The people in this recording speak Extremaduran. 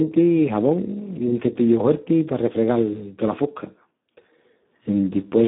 calienti i xabón i un cepillu huerti pa refregal tola fusca. Endispués